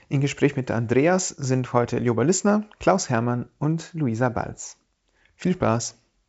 In Gespräch mit Andreas sind heute Lioba Lissner, Klaus Hermann und Luisa Balz. Viel Spaß!